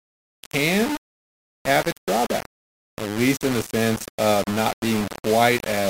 can have its drawbacks, at least in the sense of not being quite